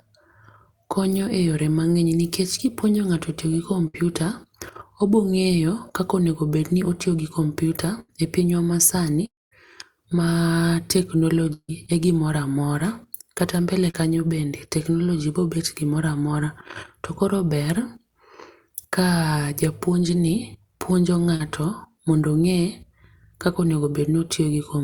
konyo e yore mang'eny. Nikech ka ipuonjo ng'ato tiyo gi computer, obiro ng'eyo kaka onego bed ni otiyo gi computer e pinywa masani ma technology e gimoro amora. Kata mbele kanyo bende technology biro bedo gimoro amora. To koro ber ka japuonj ni puonjo ng'ato mondo ong'e kaka onego bed ni otiyo gi